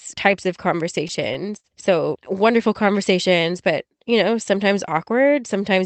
types of conversations. So wonderful conversations, but you know, sometimes awkward, sometimes